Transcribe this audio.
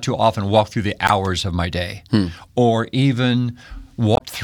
too often walk through the hours of my day hmm. or even walk